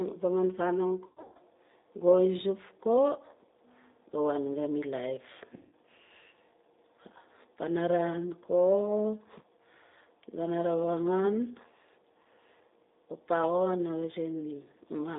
vangan fanong ko- ko izuf ko ga waan ga milaif panaran ko gana navangun papa xo kana vazae nim, mum